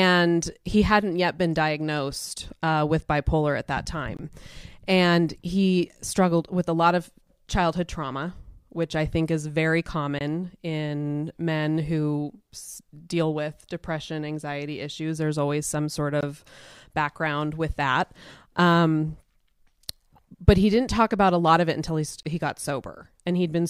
and he hadn't yet been diagnosed uh, with bipolar at that time. And he struggled with a lot of childhood trauma, which I think is very common in men who s- deal with depression, anxiety issues. There's always some sort of background with that. Um, but he didn't talk about a lot of it until he, he got sober. And he'd been